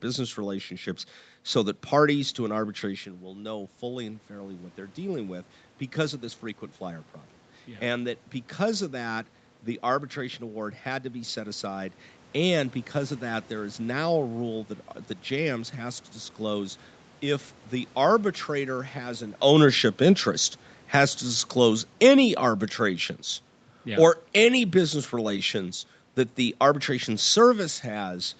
business relationships so that parties to an arbitration will know fully and fairly what they're dealing with because of this frequent flyer problem. Yeah. And that because of that the arbitration award had to be set aside and because of that there is now a rule that the jams has to disclose if the arbitrator has an ownership interest has to disclose any arbitrations yeah. or any business relations that the arbitration service has